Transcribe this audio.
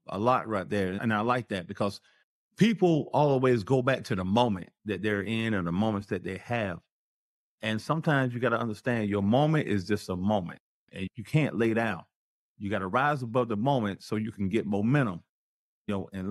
a lot right there. And I like that because people always go back to the moment that they're in and the moments that they have. And sometimes you got to understand your moment is just a moment and you can't lay down. You got to rise above the moment so you can get momentum, you know, in